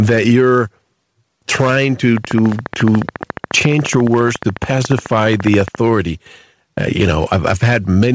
that you're trying to to to change your words to pacify the authority. Uh, you know, I've, I've had many